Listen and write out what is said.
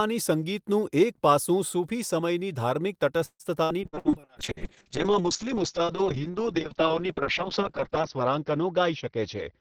સંગીતનું એક પાસું સુફી સમયની ધાર્મિક તટસ્થતાની પરંપરા છે, જેમાં મુસ્લિમ ઉસ્તાદો હિન્દુ દેવતાઓની પ્રશંસા કરતા સ્વરાંકનો ગાઈ શકે છે